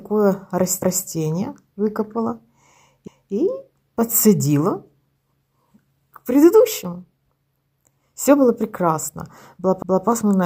такое растение, выкопала и подсадила к предыдущему. Все было прекрасно. Была пасмурная